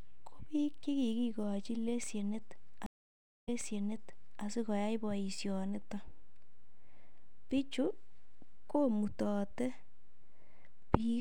ko biik che kigikochi leshenit asikoyai boisionito. Bichu komutote biik